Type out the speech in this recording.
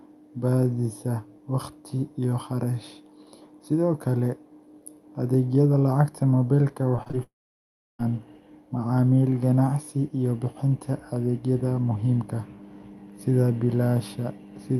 badbaadisa waqti iyo kharash. Sidoo kale, adeegyada lacagta moobilka waxay macaamil ganacsi iyo bixinta adeegyada muhiimka ah sida